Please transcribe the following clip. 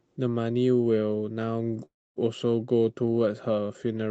the money will now also go towards her funeral